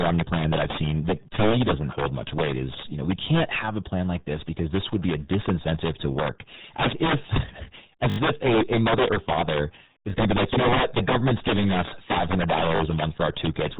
Romney plan that I've seen that to me doesn't hold much weight is, you know, we can't have a plan like this because this would be a disincentive to work. As if, as if a, a mother or father is going to be like, you know what? The government's giving us $500 a month for our two kids.